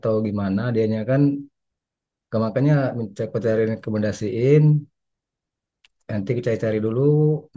atau gimana dianya kan Ke- Makanya minta aku cari rekomendasiin, nanti kita cari dulu